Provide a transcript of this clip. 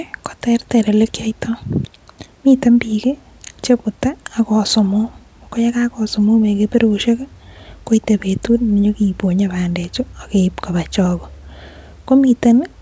ko terter ole kiyaitoi, miten biik cheputei ako sumuum, ko ye kakosumum eng keterushek koite betut nenyekeponyei bandechu ak keip koba choge. Komiten